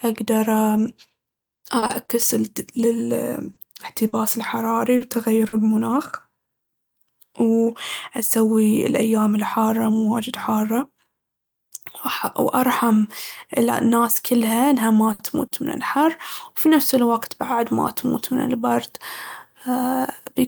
أقدر أعكس ال- الاحتباس الحراري وتغيير المناخ، وأسوي الأيام الحارة مو واجد حارة. وأرحم الناس كلها انها ما تموت من الحر وفي نفس الوقت بعد ما تموت من البرد أ-